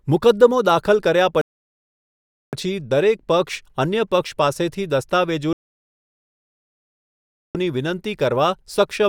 મુકદ્દમો દાખલ કર્યા પછી, દરેક પક્ષ અન્ય પક્ષ પાસેથી દસ્તાવેજોની વિનંતી કરવા સક્ષમ